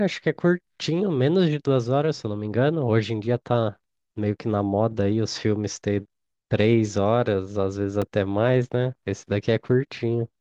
acho que é curtinho, menos de duas horas, se eu não me engano. Hoje em dia tá meio que na moda aí os filmes ter três horas, às vezes até mais, né? Esse daqui é curtinho.